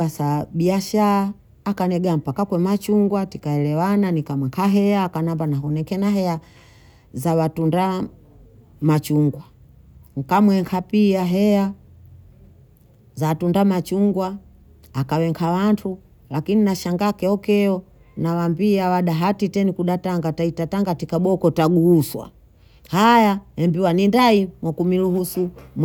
nkibasaha biashaya akaniegea mpaka kwe machungwa tika elewana nkamweka heya, akanamba niece na heya za watundaa machungwa nkamweka pia heya za watunda machungwa, akaweka wantu akini nashangaa keo keo nawaambia wada hati teni kuda tanga taita tanga tikaboko taguuswa, haya nembiwa nenda hi mwakumiruhusuku